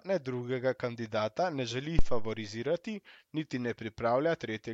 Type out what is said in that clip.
ne drugega kandidata ne želi favorizirati, niti ne pripravlja tretjega.